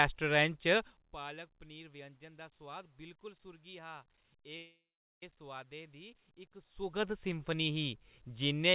रैस्टोरैंटै च पालक पनीर व्यंजन दा सोआद बिलकुल सुर्गी हा; एह् सोआदें दी इक सुखद सिम्फनी ही जिʼन्नै